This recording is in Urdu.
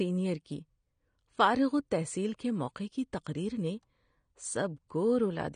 سینئر کی فارغ التحصیل کے موقع کی تقریر نے سب کو رلا